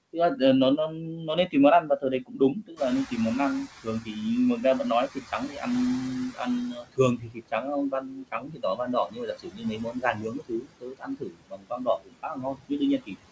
tức là ờ, nó nó nó nên tùy món ăn và thời đấy cũng đúng tức là nên tùy món ăn thường thì người ta vẫn nói thịt trắng thì ăn ăn ờ, thường thì thịt trắng ăn van trắng thịt đỏ ăn van đỏ nhưng mà giả sử như mấy món gà nướng các thứ tớ ăn thử bằng van đỏ cũng khá là ngon nhưng đương nhiên thì